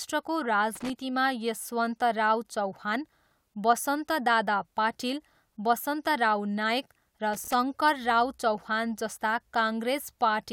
राजनीतिमा यशवन्तराव चौहान, वसन्तदादा पाटिल, वसन्तराव नाइक र शङ्करराव चौहान जस्ता कङ्ग्रेस